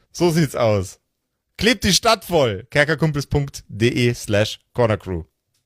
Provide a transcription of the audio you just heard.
So sieht's aus. Klebt die Stadt voll. kerkerkumpels.de slash cornercrew.